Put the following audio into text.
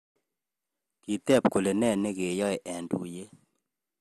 Kiteb kole ne nekiyaak eng tuyet.